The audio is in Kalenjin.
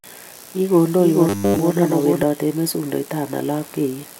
Ki kondoiywo ak kogono awendotee mesundeito ama Lapkeiyet.